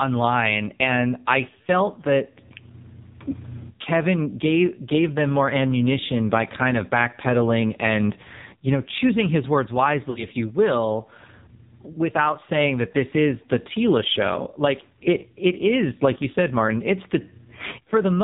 online, and I felt that Kevin gave gave them more ammunition by kind of backpedaling and you know choosing his words wisely if you will without saying that this is the Teela show like it it is like you said Martin it's the for the